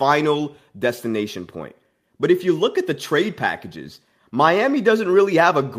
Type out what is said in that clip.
final destination point. But if you look at the trade packages, Miami doesn't really have a